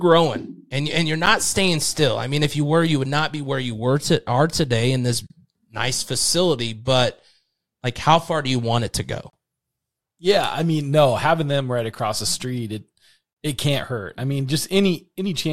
growing and and you're not staying still i mean if you were you would not be where you were to are today in this nice facility but like how far do you want it to go yeah i mean no having them right across the street it it can't hurt. I mean, just any any chance